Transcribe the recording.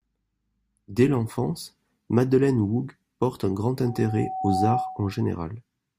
Dès l'enfance, Madeleine Woog porte un grand intérêt aux arts en général.